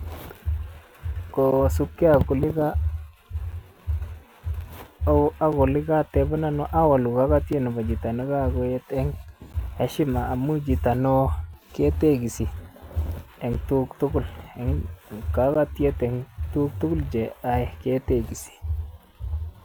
koosubkei ok oleka ak olekatebenan owolu kokotiet nebo chito nekokoet en heshima amun chito neo ketekisi en tuguk tugul en kokotiet en tuguk tugul cheyoe ketekisi.